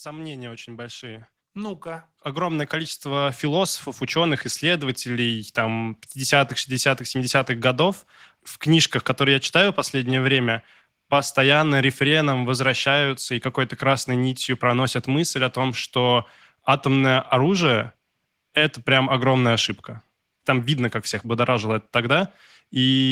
сомнения очень большие. Ну-ка. Огромное количество философов, ученых, исследователей там 50-х, 60-х, 70-х годов в книжках, которые я читаю в последнее время, постоянно рефреном возвращаются и какой-то красной нитью проносят мысль о том, что атомное оружие — это прям огромная ошибка там видно, как всех будоражило это тогда. И